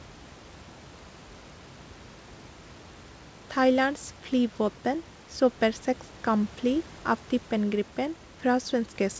Thailands flyvåpen kjøper seks kampfly av typen Gripen fra svenske